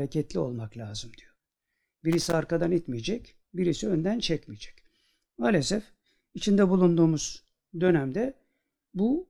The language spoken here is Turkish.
hareketli olmak lazım diyor. Birisi arkadan itmeyecek, birisi önden çekmeyecek. Maalesef içinde bulunduğumuz dönemde bu